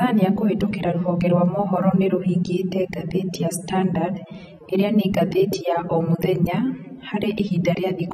Tanzania kũhĩtũkĩra rũhonge rwa mohoro nĩrũhingĩte ngathĩti ya Standard ĩrĩa nĩ ngathĩti ya o mũthenya , harĩ ihinda rĩa thikũ